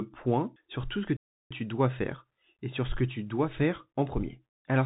point sur tout ce que tu dois faire et sur ce que tu dois faire en premier. Alors